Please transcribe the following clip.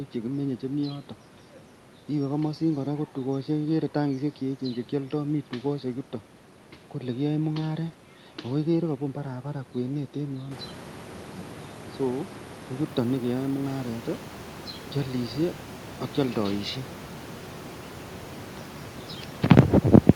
chekimenye chemii yoton iwee komosin Koraa ko tukoshek ikere tankishek cheyechen chekioldo mii tukoshek yoton . Ko olekiyoe mungaret ako ikere kobun barbara kwenet en yondon so ko yuton yekeyoen mungaret tii kiolishe ak kioldoishe.